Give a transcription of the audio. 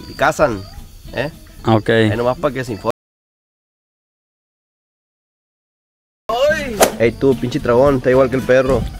y cazan, ¿eh? Ok. Es nomás para que se informen ¡Ay! Ey, tú, pinche dragón, está igual que el perro.